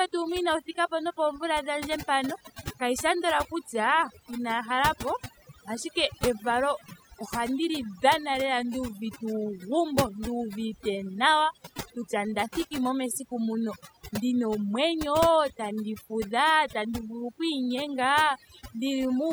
uukwetu wumwe inawu thikapo nopoomvula dhandje mpano. kashishi andola kutya inaya halapo. ashike evalo ohandi li dhana lela nduuvite uugumbo. nduuvite nawa kutya nda thikimo mesiku muka ndina omwenyo. tandi fudha. tandi vulu oku inyenga. ndili